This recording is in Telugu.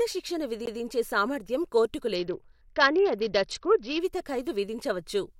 మరణశిక్షను విధించే సామర్థ్యం కోర్టుకు లేదు, కానీ అది డచ్కు జీవిత ఖైదు విధించవచ్చు.